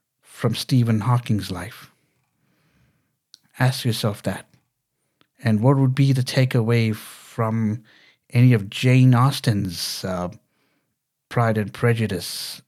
from Stephen Hawking's life? Ask yourself that. And what would be the takeaway from any of Jane Austen's uh, Pride and Prejudice